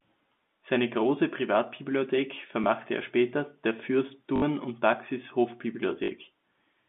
Seine große Privatbibliothek vermachte er später der "Fürst Thurn und Taxis Hofbibliothek".